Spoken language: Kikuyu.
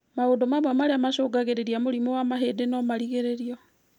Maũndũ mamwe marĩa macũngagĩrĩria mũrimũ wa mahĩndĩ nomarigĩrĩrio